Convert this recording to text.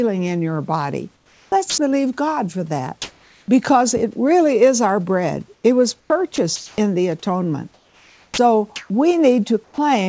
healing in your body? Let's believe God for that because it really is our bread. It was purchased in the atonement. So we need to claim